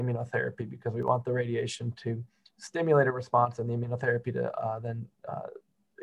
immunotherapy because we want the radiation to stimulate a response and the immunotherapy to uh, then uh,